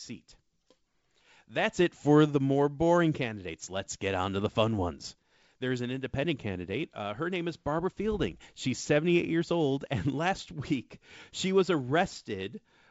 seat. That's it for the more boring candidates. Let's get on to the fun ones there's an independent candidate. Uh, her name is Barbara Fielding. She's 78 years old, and last week she was arrested